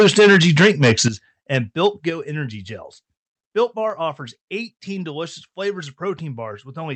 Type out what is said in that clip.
boost energy drink mixes, and built go energy gels. Built Bar offers 18 delicious flavors of protein bars with only